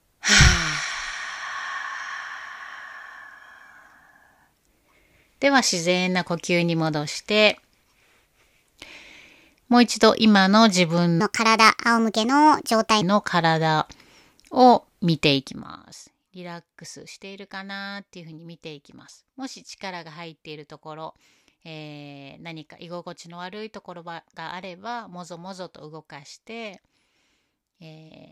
はあでは自然な呼吸に戻して、もう一度今の自分の体、仰向けの状態の体を見ていきます。リラックスしているかなっていうふうに見ていきます。もし力が入っているところ、えー、何か居心地の悪いところがあれば、もぞもぞと動かして、えー、